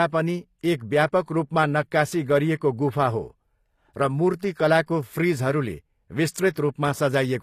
पनि एक व्यापक रूपमा नक्कासी गरिएको गुफा हो र मूर्तिकलाको फ्रिजहरूले विस्तृत रूपमा सजाइएको